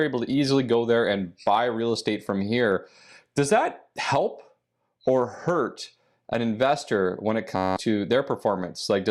able to easily go there and buy real estate from here. Does that help or hurt an investor when it comes to their performance? Like,